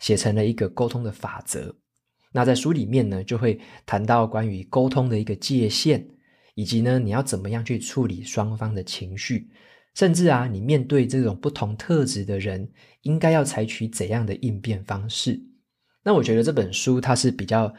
写成了一个沟通的法则。那在书里面呢，就会谈到关于沟通的一个界限，以及呢，你要怎么样去处理双方的情绪，甚至啊，你面对这种不同特质的人，应该要采取怎样的应变方式。那我觉得这本书它是比较